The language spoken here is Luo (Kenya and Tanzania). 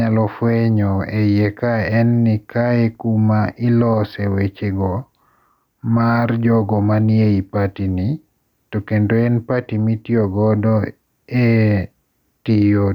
manyalo fwenyo e iye kae en ni kae kuma ilose weche go mar jogo manie party ni. To kendo en party mitiyo godo e tiyo